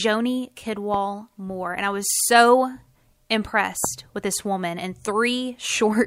Joni Kidwall Moore. And I was so impressed with this woman in three short